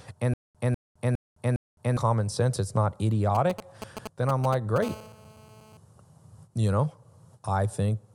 and common sense, it's not idiotic, then I'm like, great. You know, I think